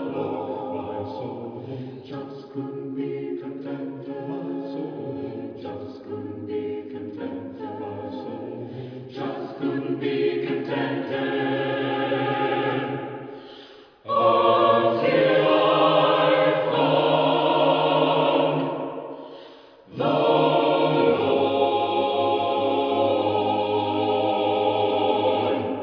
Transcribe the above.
Lord. My soul just couldn't be contented.